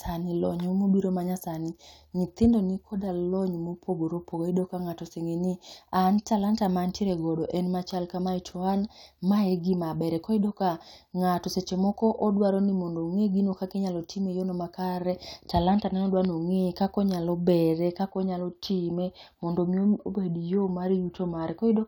nyasani lony ma nyasani nyithindo ni koda lony ma opogore opogore iyudo ka ngato ose nge ni an talanta ma an tiere godo en machal ka ma an ma e gim a abere koro iyudo ka ngato seche moko odwa ni onge gino kaka inyalo tim e yo makare ,talanta ne odwa i onge kaka onyalo gere, kaka onyalo time mondo mi obed yo mar yuto mare ki iyudo